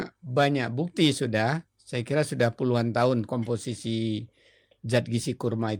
banyak bukti sudah, saya kira sudah puluhan tahun komposisi zat gizi kurma itu